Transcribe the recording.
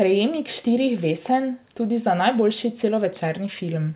Prejemnik štirih vesen, tudi za najboljši celovečerni film.